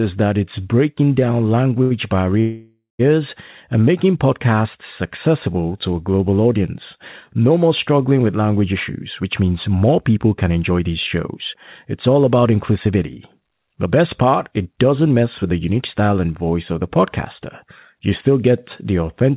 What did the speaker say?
is that it's breaking down language barriers and making podcasts accessible to a global audience. No more struggling with language issues, which means more people can enjoy these shows. It's all about inclusivity. The best part, it doesn't mess with the unique style and voice of the podcaster. You still get the authentic